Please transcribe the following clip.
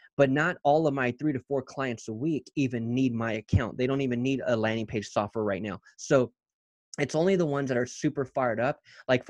but not all of my three to four clients a week even need my account they don't even need a landing page software right now so it's only the ones that are super fired up like